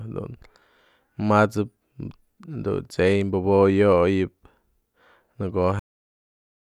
jedun matsa'ap, jadun tse'ey pëboyo'oyëp në ko'o